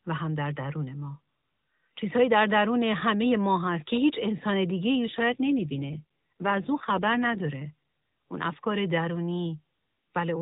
و هم در درون ما. چیزهایی در درون همه ما هست که هیچ انسان دیگه شاید نمیبینه و از اون خبر نداره. اون افکار درونی، بله اون